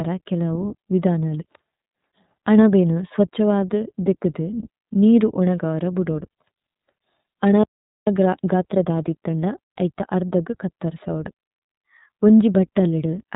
കിലവു വിദനലു। അനബേ നു സ്വഛവദു ദിക്കിദു, നീരു ഓനഗവര ബുദോദു। അനബേ മല്ലഗ്ര ഗഥ്ര ദാദിഥന്ദ, ഐഥ അര്ധഗു കഥരസവദു। വോന്ജി ബത്തലിദു,